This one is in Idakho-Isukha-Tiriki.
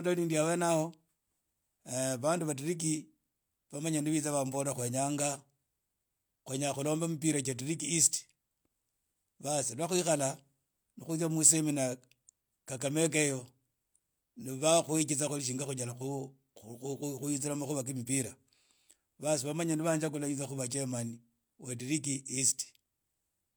ni ndi ahene aho bandu ba tiriki bitsa bambola khwenyanga khulombe mipira ja tiriki east lwa khikhala ni khutya mu semina kakamega eyo bakhwgitsa shinga khunyala khu khwitsira makhuwa khe mipira baas bamanya banjagura khuba chairman wa tiriki east